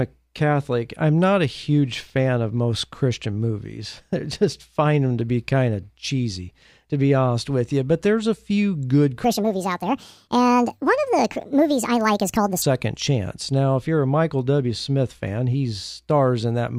a Catholic, I'm not a huge fan of most Christian movies. I just find them to be kind of cheesy, to be honest with you. But there's a few good Christian movies out there. And one of the movies I like is called The Second Chance. Now, if you're a Michael W. Smith fan, he stars in that